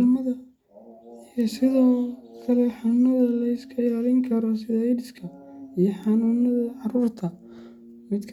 dhalmada, iyo sidoo kale xanuunada la iska ilaalin karo sida Aydiska iyo xanuunada caruurta. Mid ka